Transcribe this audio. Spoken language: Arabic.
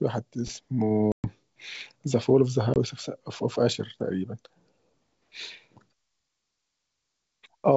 واحد اسمه ذا فول اوف ذا هاوس اوف اوف اشر تقريبا اه